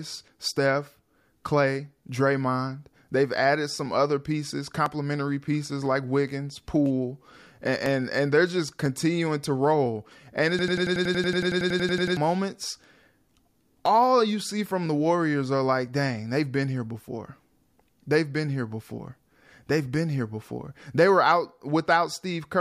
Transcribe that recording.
Steph, Clay, Draymond. They've added some other pieces, complementary pieces like Wiggins, Poole and, and they're just continuing to roll. And it's moments, all you see from the Warriors are like, dang, they've been here before. They've been here before. They've been here before. They were out without Steve Kerr,